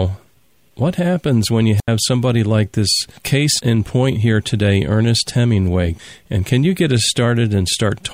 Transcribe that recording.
what happens when you have somebody like this case in point here today, Ernest Hemingway? And can you get us started and start